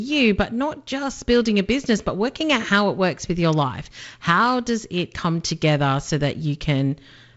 you, but not just building a business, but working out how it works with your life. How does it come together so that you can